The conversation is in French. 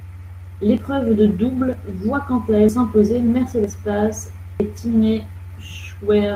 L'épreuve de double voit quant à elle s'imposer Mercedes Paz et Tine Scheuer-Larsen.